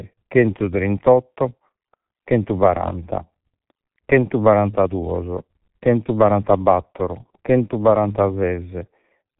chentutrintotto chentubaranta chentubarantaduos chentubarantabattor chentubarantases